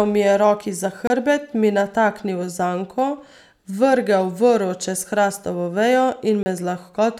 mi je roki za hrbet, mi nataknil zanko, vrgel vrv čez hrastovo vejo in me z lahkoto